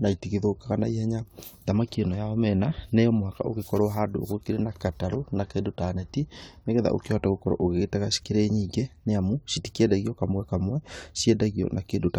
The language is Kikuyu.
na itigĩthũkaga na ihenya. Thamaki ĩno ya Omena nĩ o mũhaka ũgĩkorwo handũ ũkĩrĩ na gatarũ na kĩndũ ta neti nĩ getha ũkĩhote gũkorwo ũgĩgĩtega cikĩrĩ nyingĩ nĩamu citikĩendagio kamwe kamwe; ciendagio na kĩndũ ta